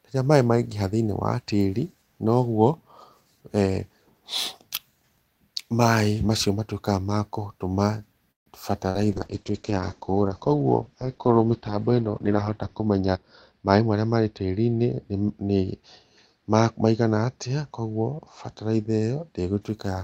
rĩrĩa maaĩ maingĩha thĩini wa tĩĩri, noguo eh maaĩ macio matuĩkaga ma gũtũma bataraitha ĩtuĩke ya kũũra. Koguo angĩkorwo mĩtambo ĩno nĩ ĩrahota kũmenya maaĩ marĩa marĩ tĩĩri-inĩ nĩ maigana atĩa, koguo bataraitha ĩyo ndĩgíũtuika ya